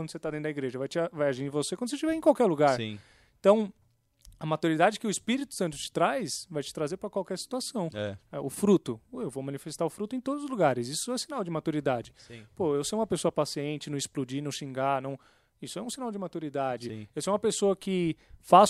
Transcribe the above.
você está dentro da igreja, vai, te, vai agir em você quando você estiver em qualquer lugar. Sim. Então, a maturidade que o Espírito Santo te traz vai te trazer para qualquer situação. É. é o fruto, eu vou manifestar o fruto em todos os lugares. Isso é sinal de maturidade. Sim. Pô, eu sou uma pessoa paciente, não explodir, não xingar, não. Isso é um sinal de maturidade. Sim. Eu sou uma pessoa que faço